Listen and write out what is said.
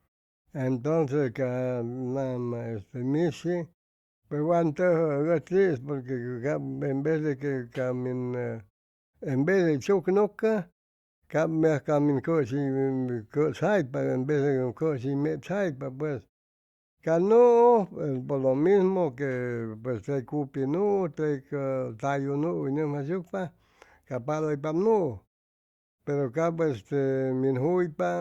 Entoncs ca nama mishi pʉj wan tʉjʉʉ ʉchii porque cap enves de que ca min ʉ enves ey h chuk cap maj ca min cʉshi hʉy cʉsjaypa enves de cam cʉshi hʉy mechjaypa ca nuu por lo mimo que pues tey cupi nuu tey ca tallu nuu hʉy nʉmjayshucpa cap padʉypap nuu pero cap este min juyp